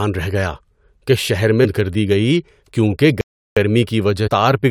رہ گیا کہ شہر میں کر دی گئی کیونکہ گرمی کی وجہ تار